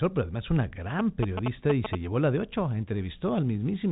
pero además una gran periodista y se llevó la de ocho. Entrevistó al mismísimo